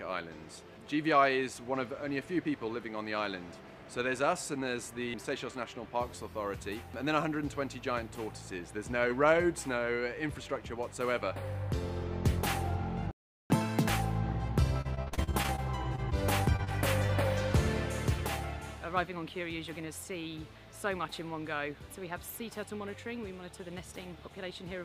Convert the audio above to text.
islands. GVI is one of only a few people living on the island. So there's us and there's the Seychelles National Parks Authority, and then 120 giant tortoises. There's no roads, no infrastructure whatsoever. Arriving on Curieuse, you're going to see so much in one go. So we have sea turtle monitoring, we monitor the nesting population here